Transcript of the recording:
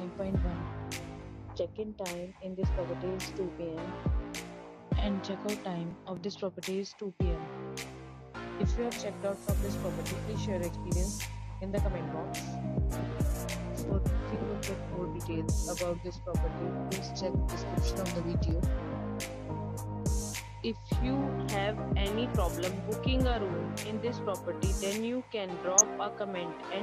9.1. Check-in time in this property is 2 pm and check-out time of this property is 2 pm. If you have checked out from this property, please share your experience in the comment box details about this property, please check description of the video. If you have any problem booking a room in this property, then you can drop a comment and